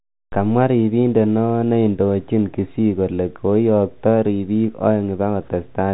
Kimwa ribindet neo neindojin Kisii kole koiyokto ribik aeng ipkotestai